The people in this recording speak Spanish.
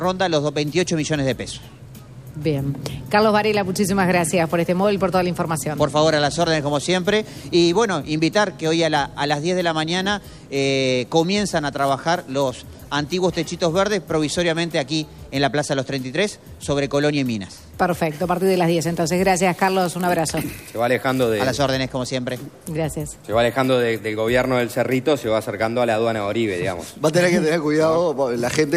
ronda los 28 millones de pesos. Bien. Carlos Varela, muchísimas gracias por este móvil, por toda la información. Por favor, a las órdenes como siempre. Y bueno, invitar que hoy a, las 10 de la mañana eh, comienzan a trabajar los antiguos techitos verdes provisoriamente aquí en la Plaza de los 33 sobre Colonia y Minas. Perfecto, a partir de las 10. Entonces, gracias, Carlos. Un abrazo. Se va alejando de... A las órdenes, como siempre. Gracias. Se va alejando del gobierno del Cerrito, se va acercando a la aduana Oribe, digamos. Va a tener que tener cuidado la gente